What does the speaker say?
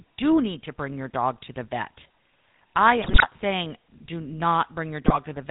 do need to bring your dog to the vet. I am not saying do not bring your dog to the